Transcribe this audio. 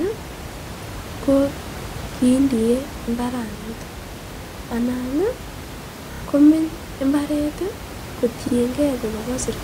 ih ki indie imbarat noton komeny imbaret kotienge kokabo